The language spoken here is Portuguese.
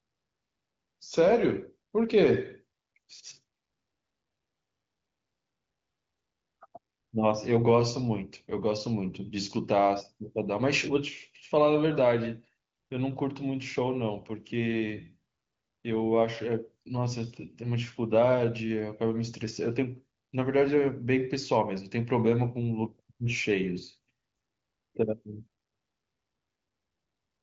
Sério? Por quê? Nossa, eu gosto muito, eu gosto muito de escutar, dar, mas vou te te falar a verdade, eu não curto muito show não, porque eu acho, é, nossa, eu tenho uma dificuldade, eu acabo me estressando, eu tenho, na verdade é bem pessoal mesmo, eu tenho problema com lugares muito cheios. Então,